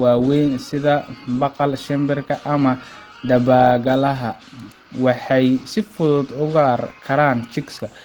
waaweyn sida baqal-shimbirka ama dabagaalaha, waxay si fudud u ugaarsan karaan Chicks-ka,